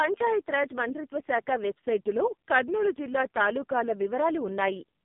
పంచాయత్ రాజ్ మంత్రిత్వ శాఖ వెబ్సైటులో కర్నూలు జిల్లా తాలూకాల వివరాలు ఉన్నాయి.